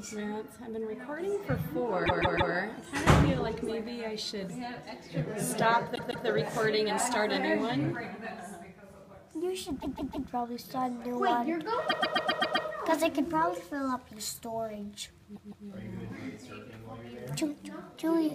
I've been recording for four. I kind of feel like maybe I should stop the recording and start a new one. You should probably start a new Wait, one. Because I could probably fill up your storage. Julie's going to Julie's